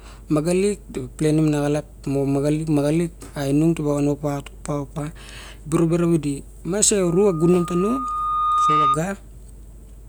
magalik dira ba planim naxalap magalik magalik a inom taba vero pa opa bu ribe ravidi ma so ru a gunan tano so avaga